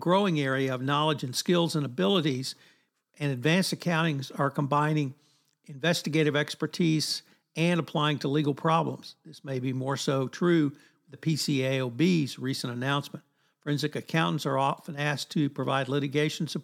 growing area of knowledge and skills and abilities, and advanced accountings are combining investigative expertise and applying to legal problems. This may be more so true with the PCAOB's recent announcement. Forensic accountants are often asked to provide litigation